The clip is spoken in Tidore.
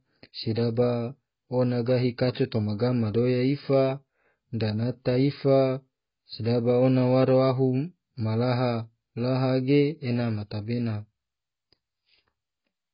sidaba ona gahi kaco toma gam madoya ifa, danata ifa, sidaba ona waro ahu ma laha-laha ge ena ma tebena